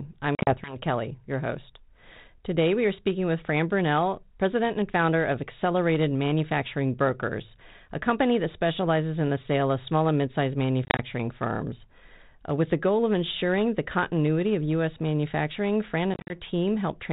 I'm Katherine Kelly, your host. Today we are speaking with Fran Brunelle, president and founder of Accelerated Manufacturing Brokers, a company that specializes in the sale of small and mid sized manufacturing firms. Uh, with the goal of ensuring the continuity of U.S. manufacturing, Fran and her team help